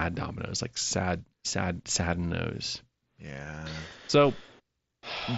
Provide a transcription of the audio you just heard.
dominoes like sad sad sad nose yeah so